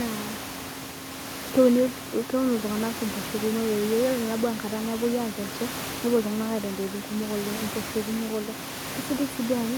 naa keuni iltunganak mpooshok kumok peyie tenebau enkata napoi aikesa nepuo ltunganak aitayu ntokiting kumok oleng .keisidai sii amu